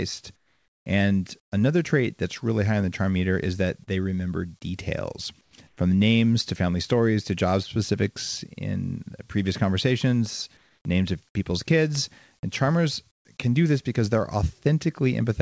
embraced. And another trait that's really high on the charm meter is that they remember details from names to family stories to job specifics in previous conversations, names of people's kids. And charmers can do this because they're authentically